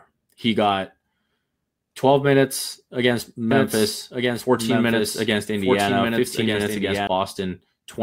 he got 12 minutes against Memphis, 14 minutes against Indiana, 15 minutes against Boston,